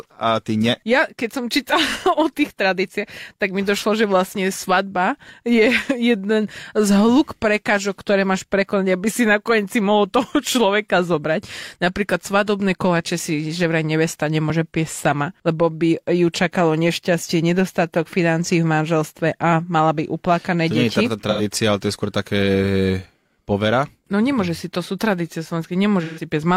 a ty nie. Ja, keď som čítala o tých tradíciách, tak mi došlo, že vlastne svadba je jeden z hluk prekážok, ktoré máš prekonať, aby si na konci mohol toho človeka zobrať. Napríklad svadobné koláče si že vraj nevesta nemôže piesť sama, lebo by ju čakalo nešťastie, nedostatok financií v manželstve a mala by uplakané to deti. Nie je tá tradícia, ale to je skôr také povera. No nemôže si, to sú tradície slovenské, nemôže piesť.